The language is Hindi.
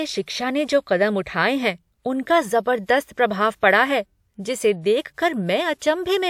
शिक्षा ने जो कदम उठाए हैं, उनका ज़बरदस्त प्रभाव पड़ा है जिसे देख कर मैं अचंभे में